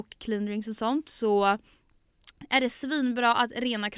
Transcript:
clean drinks och sånt så är det svinbra att rena